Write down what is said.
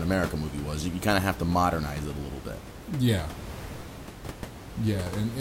America movie was. You, you kind of have to modernize it a little bit. Yeah. Yeah, and